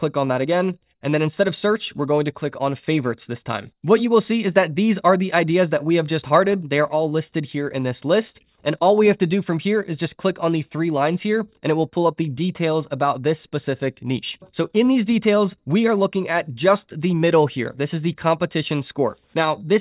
click on that again. And then instead of search, we're going to click on favorites this time. What you will see is that these are the ideas that we have just hearted. They are all listed here in this list. And all we have to do from here is just click on the three lines here and it will pull up the details about this specific niche. So in these details, we are looking at just the middle here. This is the competition score. Now, this